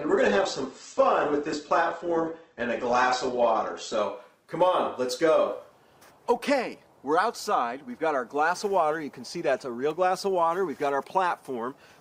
and we're going to have some fun with this platform and a glass of water. So come on, let's go. Okay, we're outside. We've got our glass of water. You can see that's a real glass of water. We've got our platform.